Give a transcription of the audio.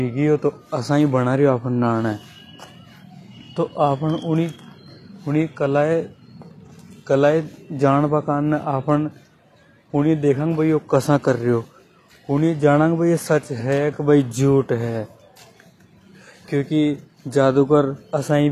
होगी। ऐसाई बना रियो आफ़न नाने। के भई यो कसा कर रियो यूनियें जानांगा के भई या सच हे या झूठ हे। क्योंकि जादूगर आसा ई